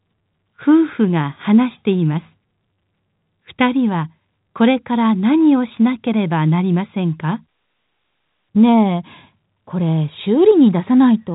夫婦が話しています2人はこれから何をしなければなりませんかねえこれ修理に出さない